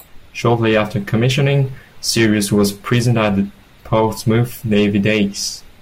Shortly after commissioning "Sirius" was present at Portsmouth Navy Days.